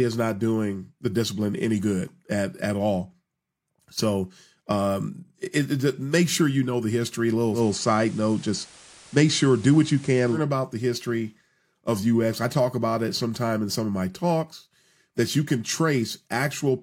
is not doing the discipline any good at at all. So um, it, it, make sure you know the history. Little side note, just make sure do what you can, learn about the history of UX. I talk about it sometime in some of my talks that you can trace actual